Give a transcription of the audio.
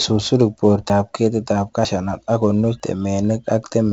susurik bortab ketitab cashew nut ok konuch temenik ak